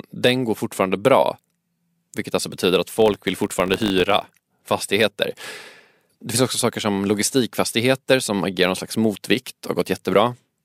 den går fortfarande bra. Vilket alltså betyder att folk vill fortfarande hyra fastigheter. Det finns också saker som logistikfastigheter som agerar någon slags motvikt och har gått jättebra.